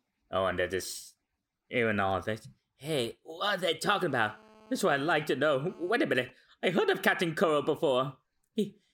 Oh, and this, even all of this. Hey, what are they talking about? That's what I'd like to know. Wait a minute. I heard of Captain Kuro before. He,